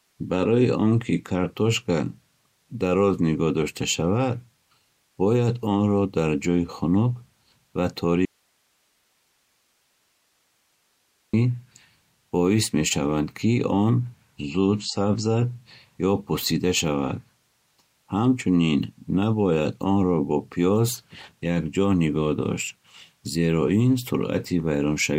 Барои он ки картошка дароз нигоҳ дошта шавад, бояд онро дар ҷои хунук ва торик боис мешаванд, ки он зуд сабзад ё пусида шавад. Ҳамчунин, набояд онро бо пиёз якҷо нигоҳ дошт, зеро ин суръати вайроншавиро